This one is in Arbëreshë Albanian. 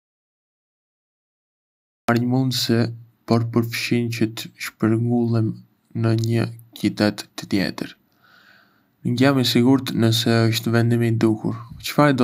marrë një mundësi, por përfshin çë të shpërngulem në një qytet tjetër. Ngë jam i sigurt nëse është vendimi i duhur. Çfarë